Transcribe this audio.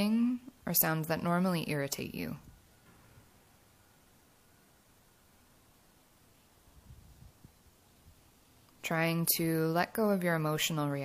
pleasing or sounds that normally irritate you. trying to let go of your emotional